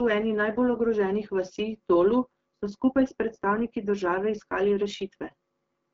v eni najbolj ogroženih vasi, Dolu, so skupaj s predstavniki države iskali rešitve.